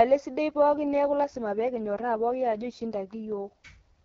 esidai pokin niaku lasima pee kinyoraa pokin ajo ishindaki yiok.''